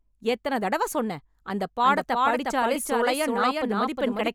எத்தனை தடவை சொன்னேன் அந்த பாடத்த படிச்சாலே சுளையா நாப்பது மதிப்பெண்